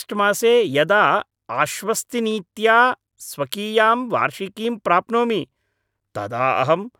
मासे यदा आश्वस्तिनीत्या स्वकीयां वार्षिकीं प्राप्नोमि तदा अहं